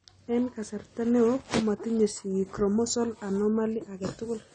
En kasarta neo komotinye sigik chromosal anomally agetugul.